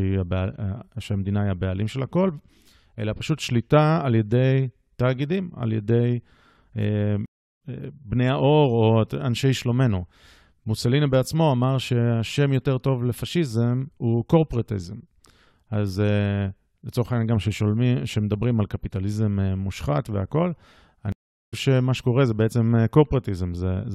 הבעל, אה, שהמדינה היא הבעלים של הכל, אלא פשוט שליטה על ידי תאגידים, על ידי אה, אה, בני האור או אנשי שלומנו. מוסלינה בעצמו אמר שהשם יותר טוב לפשיזם הוא קורפרטיזם. אז... אה, לצורך העניין גם ששולמים, שמדברים על קפיטליזם אה, מושחת והכול, אני שמה שקורה זה בעצם קורפרטיזם, אה, זה, זה